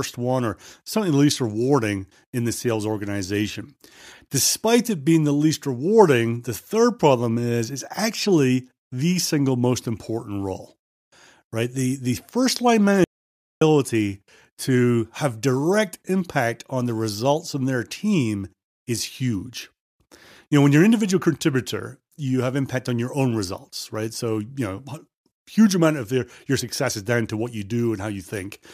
one or something the least rewarding in the sales organization despite it being the least rewarding, the third problem is it's actually the single most important role. Right? The the first line manager's ability to have direct impact on the results of their team is huge. You know, when you're an individual contributor, you have impact on your own results, right? So, you know, huge amount of their, your success is down to what you do and how you think,